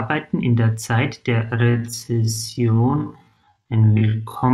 Arbeiten in der Zeit der Rezession ein willkommener